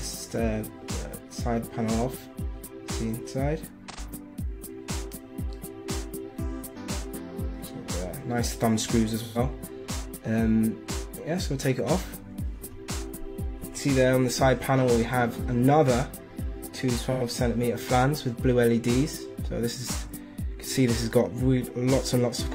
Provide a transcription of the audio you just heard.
this uh, uh, side panel off, see inside. So, uh, nice thumb screws as well. Um, yeah, so we take it off see there on the side panel we have another two centimeter flange with blue LEDs. So this is, you can see this has got lots and lots of